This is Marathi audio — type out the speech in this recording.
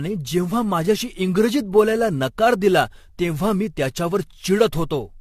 जेव्हा माझ्याशी इंग्रजीत बोलायला नकार दिला तेव्हा मी त्याच्यावर चिडत होतो.